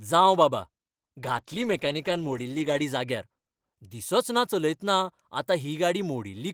जावं बाबा, घातली मेकॅनिकान मोडिल्ली गाडी जाग्यार, दिसचना चलयतना आतां ही गाडी मोडिल्ली